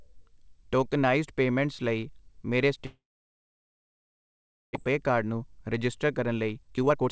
tokenized payments ਲਈ ਮੇਰੇ state ਰੁਪਏ ਕਾਰਡ ਨੂੰ ਰਜਿਸਟਰ ਕਰਨ ਲਈ ਕਯੂ ਆਰ ਕੋਡ